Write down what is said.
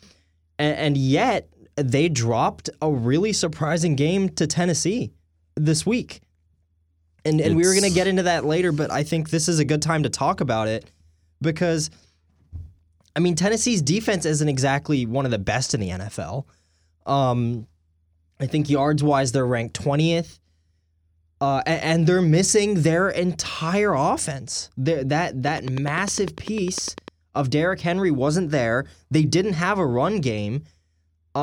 And, and, yet they dropped a really surprising game to Tennessee this week and and it's... we were going to get into that later, but I think this is a good time to talk about it because I mean Tennessee's defense isn't exactly one of the best in the NFL. Um, I think yards wise they're ranked twentieth. Uh, and, they're missing their entire offense. They're, that that massive piece of Derrick Henry wasn't there. They didn't have a run game.